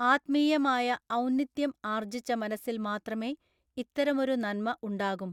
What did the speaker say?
ആത്മീയമായ ഔന്നിത്യം ആർജ്ജിച്ച മനസ്സിൽ മാത്രമേ ഇത്തരമൊരു നൻമ ഉണ്ടാകും